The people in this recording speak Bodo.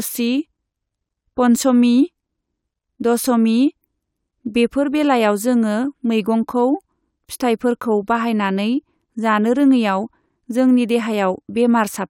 पन्छमि, दशमि बेफोर बेलायाव जोङो मैगंखौ, फिथाइफोरखौ बाहायनानै जानो रोङैआव जोंनि देहायाव बेमार